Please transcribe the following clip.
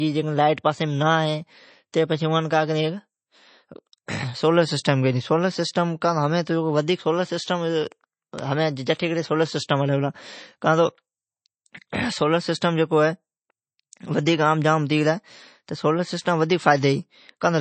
اوا جی پاسی لائیٹ کو ہے، اون سولر سسٹم گیتی ڈیئی۔ ھمین جکو ودھی سولر سسٹم ھلی پلا سولر سسٹم جکو ہے ودھیک عام جام ھتی گلا ہے۔ سولر سسٹم ودھیک فائدیم ہے۔